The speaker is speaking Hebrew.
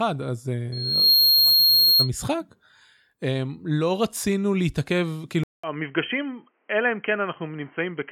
אחד, אז אה, זה אוטומטית מאט את המשחק. אה, לא רצינו להתעכב, כאילו המפגשים, אלא אם כן אנחנו נמצאים בקטע